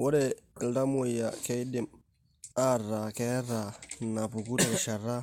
Ore iltamuoyia keidim aataa keeta inaapuku terishata